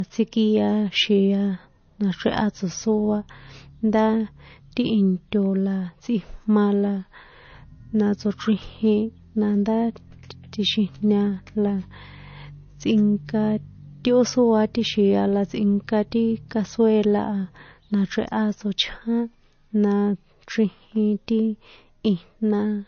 tsikia xi̱a na̱xreha tso̱sóa ndá ti into la tsꞌijma na tsochrijin nandá tsixijña la tsꞌinka ti ó sóa ti xi̱a la tsꞌínka ti casuela a nachreha tsochján na chrijin ti ijna,